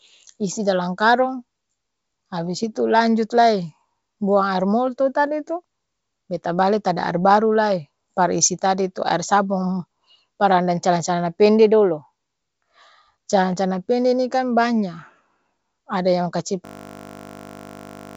isi dalang karong, abis itu lanjut lai, buang aer molto tadi tu! Beta bale tada aer baru lai, par isi tadi tu aer sabong, par randang calana-calana pende dolo, calana-calana pende ni kan banya ada yang kacil laki-laki,